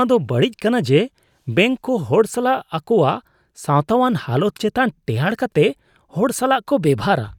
ᱫᱚ ᱵᱟᱹᱲᱤᱡ ᱠᱟᱱᱟ ᱡᱮ ᱵᱮᱝᱠ ᱠᱚ ᱦᱚᱲ ᱥᱟᱞᱟᱜ ᱟᱠᱚᱣᱟᱜ ᱥᱟᱶᱛᱟᱣᱟᱱ ᱦᱟᱞᱚᱛ ᱪᱮᱛᱟᱱ ᱴᱮᱦᱟᱸᱰ ᱠᱟᱛᱮᱜ ᱦᱚᱲ ᱥᱟᱞᱟᱜ ᱠᱚ ᱵᱮᱣᱦᱟᱨᱟ ᱾